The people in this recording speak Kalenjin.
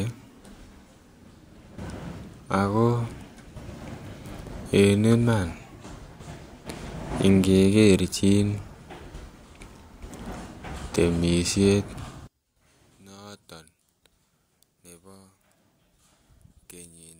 ago en Iman ingekerchin temisiet noton nebo